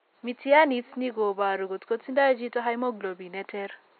Mityaaniit ni ko boru kot ko tindo chiito hemoglobin ne ter.